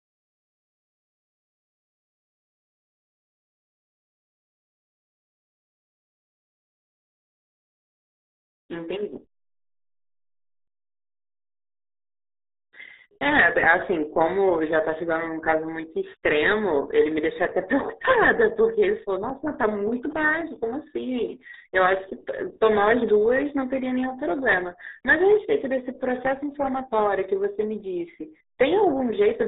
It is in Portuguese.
Entendi. É, até- assim, como já tá chegando num caso muito extremo, ele me deixou até preocupada, porque ele falou, nossa, tá muito baixo, como assim? Eu acho que p- tomar as duas não teria nenhum problema. Mas a respeito desse processo inflamatório que você me disse, tem algum jeito